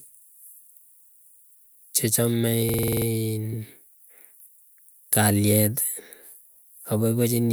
chechame iin kaliet, apaipachinii